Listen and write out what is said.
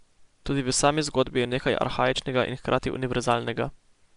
Tudi v sami zgodbi je nekaj arhaičnega in hkrati univerzalnega.